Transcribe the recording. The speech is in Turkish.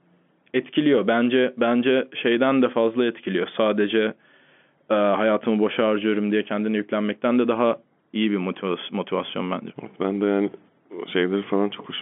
etkiliyor. Bence bence şeyden de fazla etkiliyor. Sadece e, hayatımı boşa harcıyorum diye kendini yüklenmekten de daha iyi bir motivasyon, bence. ben de yani şeyleri falan çok hoşuma